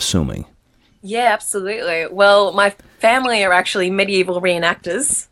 assuming. Yeah, absolutely. Well, my family are actually medieval reenactors.